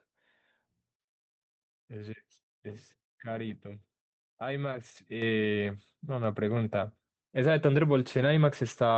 Es, es- es carito. IMAX, eh, no, una pregunta. Esa de Thunderbolts en IMAX estaba